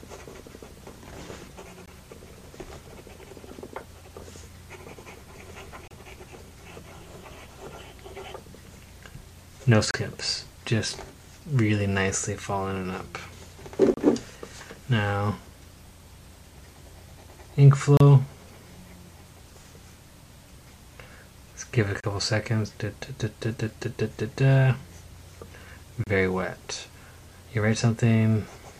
No skips, just really nicely fallen and up. Now, ink flow. Let's give it a couple seconds. Da, da, da, Very wet. You write something.